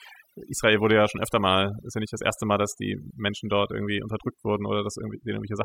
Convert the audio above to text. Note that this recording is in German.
Israel wurde ja schon öfter mal, ist ja nicht das erste Mal, dass die Menschen dort irgendwie unterdrückt wurden oder dass irgendwie, denen irgendwelche Sachen